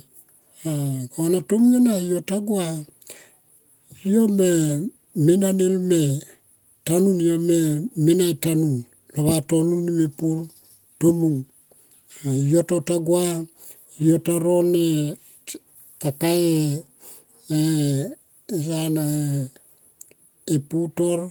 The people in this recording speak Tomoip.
ah kona tomung ena yo ta gua. Yo me na nelme tanun yo me nai tanun lo vatono ni me pur tomung. Yo totagua yo taro ne kaka e e sana e putor